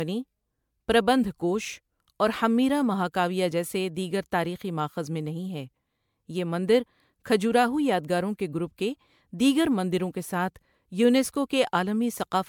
پربندھ کوش اور ہمّیرا مہاکاویہ جیسے دیگر تاریخی مآخذ میں نہیں ہے یہ مندر کھجوراہو یادگاروں کے گروپ کے دیگر مندروں کے ساتھ یونیسکو کے عالمی ثقافتی